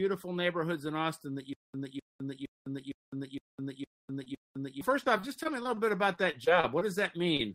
beautiful neighborhoods in Austin that you first off, just tell me a little bit about that job. What does that mean?